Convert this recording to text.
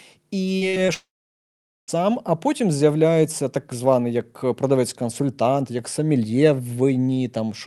І сам, а потім з'являється так званий як продавець-консультант, як самільє в вині, там щось